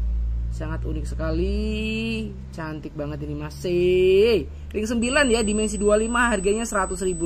sangat unik sekali cantik banget ini masih eh, ring 9 ya dimensi 25 harganya 100 ribu